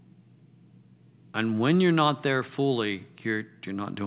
And when you're not there fully, you're, you're not